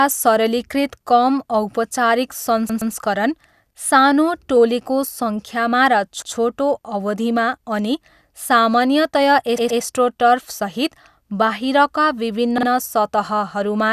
सरलीकृत कम औपचारिक संस्करण, सानो टोलीको सङ्ख्यामा र छोटो अवधिमा अनि सामान्यतया एस्ट्रोटर्फसहित बाहिरका विभिन्न सतहहरूमा